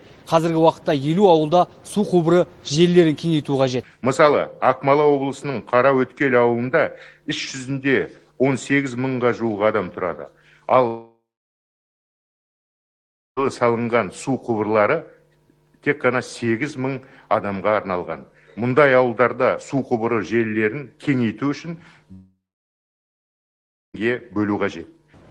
қазіргі уақытта елу ауылда су құбыры желілерін кеңейту қажет мысалы ақмола облысының қараөткел ауылында іс жүзінде 18 мыңға жуық адам тұрады ал жылы салынған су құбырлары тек қана сегіз мың адамға арналған мұндай ауылдарда су құбыры желілерін кеңейту үшін теңге бөлу қажет